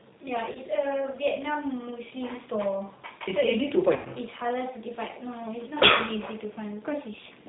ya is a Vietnam Muslim store so is is Halal certified no is not really easy to find because is